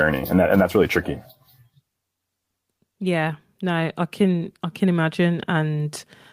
journey. And that, and that's really tricky. Yeah, no, I can, I can imagine. And,